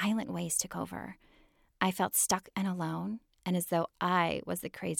violent ways took over. I felt stuck and alone, and as though I was the crazy